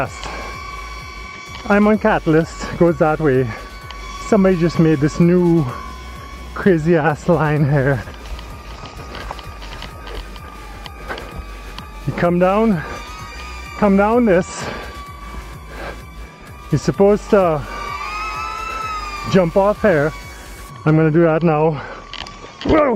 test. I'm on Catalyst, goes that way. Somebody just made this new crazy ass line here. You come down, come down this. You're supposed to jump off here. I'm gonna do that now. Whoa!